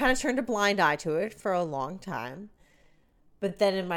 kind of turned a blind eye to it for a long time. But then in my